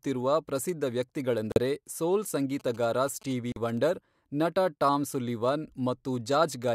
ಪ್ರಸಿದ್ಧ ವ್ಯಕ್ತಿಗಳೆಂದರೆ ಸೋಲ್ ಸಂಗೀತಗಾರ ಸ್ಟೀವಿ ವಂಡರ್, ನಟ ಟಾಮ್ ಸುಲ್ಲಿವಾನ್ ಮತ್ತು ಜಾಝ್